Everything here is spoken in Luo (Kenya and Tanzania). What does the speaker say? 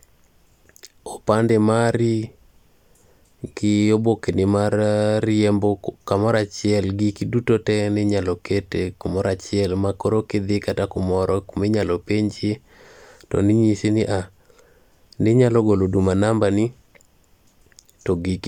opade mari gi obokeni mar riembo, kamoro achiel, giki duto te ne inyao ketni kamoro achiel makoro kata kidhi kumoro to ne inyalo golo Huduma namba to